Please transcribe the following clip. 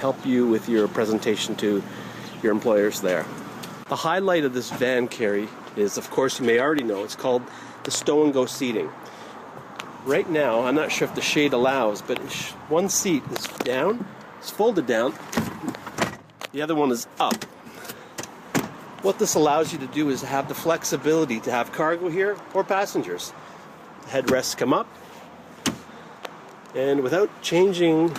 help you with your presentation to your employers there. The highlight of this van, Carrie, is of course you may already know, it's called the Stow and Go seating. Right now, I'm not sure if the shade allows, but one seat is down, it's folded down, the other one is up. What this allows you to do is have the flexibility to have cargo here or passengers. The headrests come up, and without changing